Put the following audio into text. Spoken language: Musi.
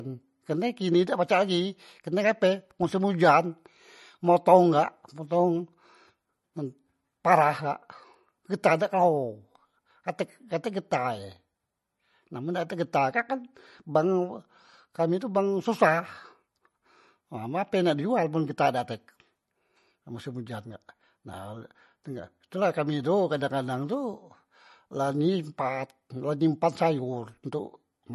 kerne kini dak cak lagi, kerne ngape musim ujan motong kak motong para kak getah dak kleho katek katek getahe, nah men dak katek getah e kak kan bang, kami tu bang susah nah ape yang nak di jual men getah dak tek, musim ujan kak, nah tula kami tu kadang- kadang tu la nyimpat, la nyimpat sayur untok